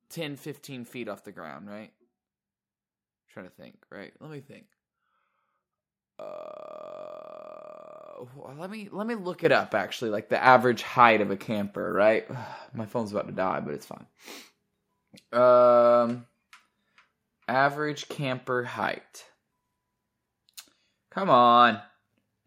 10, 15 feet off the ground, right? I'm trying to think, right? Let me think. Uh, let me let me look it up actually, like the average height of a camper, right? My phone's about to die, but it's fine. Um, Average camper height. Come on.